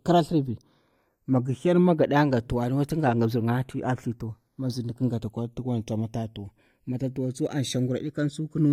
saka laka ma nga gati tuwani wa, sai ni mzirma kuwa tuwa, to ani nɗikam